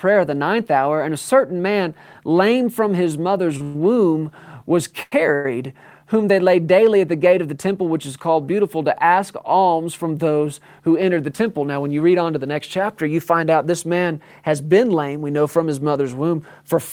prayer, the ninth hour, and a certain man, lame from his mother's womb, was carried whom they laid daily at the gate of the temple, which is called Beautiful, to ask alms from those who entered the temple. Now, when you read on to the next chapter, you find out this man has been lame, we know from his mother's womb, for